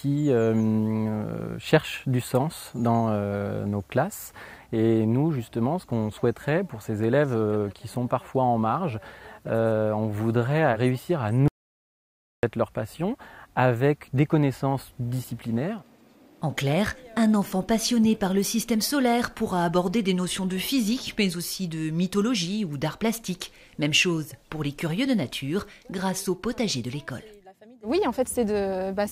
qui euh, cherchent du sens dans euh, nos classes. Et nous, justement, ce qu'on souhaiterait pour ces élèves qui sont parfois en marge, on voudrait réussir à nourrir fait leur passion avec des connaissances disciplinaires. En clair, un enfant passionné par le système solaire pourra aborder des notions de physique, mais aussi de mythologie ou d'art plastique. Même chose pour les curieux de nature, grâce au potager de l'école. Oui, en fait, c'est de, bah,